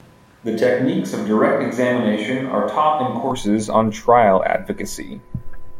The techniques of direct examination are taught in courses on trial advocacy.